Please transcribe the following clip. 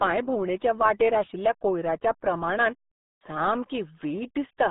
पांयभोंवडेचे वाटेर आशिल्ल्या कोयराच्या प्रमाणान सामकी वीट दिसता.